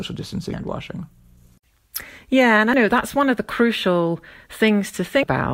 social distancing hand washing. Yeah, and I know, that's one of the crucial things to think about